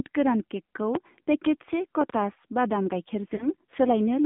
गोरान केकखौ पेकेटसे क'थास बादाम गाइखेरजों सोलायनो